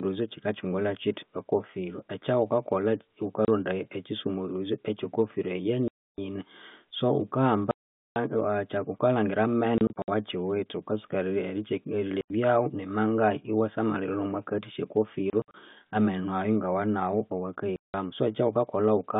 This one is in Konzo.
kyikakyungulha kyithi ekofiru, ekyawukakolha wukarondaya ekyisumuruzyo ekyekofiru eyu yanyinenyine. So wukahamba wukalhangira amenu awakyiwithe wukatsuka erilebyawu nimangahi iwasamalhira nomwakathi sye kofiru amenu ayu ngawanawu awakahikamu. So ekya wukakolha